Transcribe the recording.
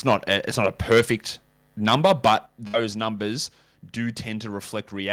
not a, it's not a perfect number, but those numbers do tend to reflect